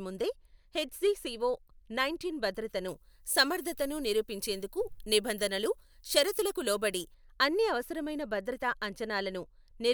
ముందే HGCO nineteen భద్రతను, సమర్ధతను నిరూపించేందుకు నిబంధనలు, షరతులకు లోబడి అన్ని అవసరమైన భద్రత అంచనాలను